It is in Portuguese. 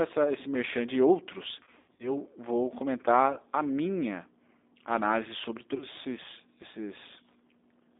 essa, esse merchan de outros, eu vou comentar a minha análise sobre todos esses, esses